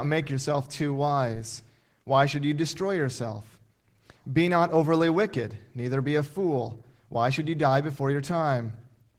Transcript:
make yourself too wise. Why should you destroy yourself? Be not overly wicked, neither be a fool. Why should you die before your time?